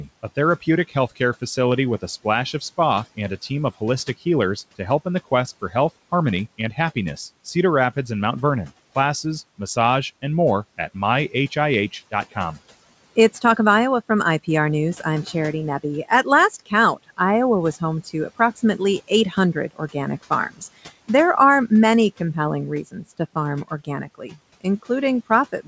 a therapeutic healthcare facility with a splash of spa and a team of holistic healers to help in the quest for health, harmony, and happiness. Cedar Rapids and Mount Vernon. Classes, massage, and more at myhih.com. It's Talk of Iowa from IPR News. I'm Charity Nebbe. At last count, Iowa was home to approximately 800 organic farms. There are many compelling reasons to farm organically including profit